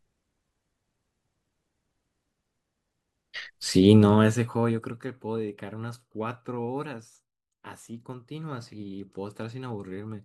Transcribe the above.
Sí, no, ese juego yo creo que puedo dedicar unas cuatro horas así continuas y puedo estar sin aburrirme.